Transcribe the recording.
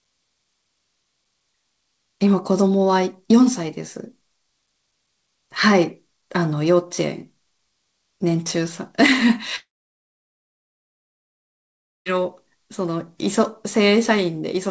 今子供は4歳です。はい。あの、幼稚園年中さん。ろ、その、いそ、正社員で忙